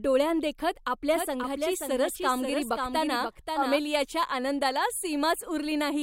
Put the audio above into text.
डोळ्यांदेखत आपल्या संघाची सरस कामगिरी बघताना अमेलियाच्या आनंदाला सीमाच उरली नाही.